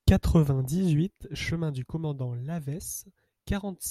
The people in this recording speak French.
quatre-vingt-dix-huit chemin du Commandant Lavaysse, quarante-six